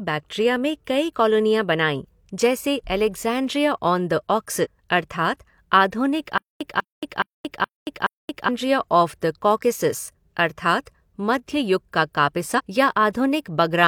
Bactria में कई कॉलोनियाँ बनाई जैसे अलेक्ज़ैंड्रिया ऑन द ऑक्सस अर्थात आधुनिक अलेक्ज़ैंड्रिया ऑफ़ द कॉकेसस अर्थात मध्य युग का कापिसा या आधुनिक बगराम।